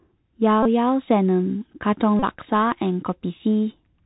Llao Llao Sanum Katong Laksa and Kopi C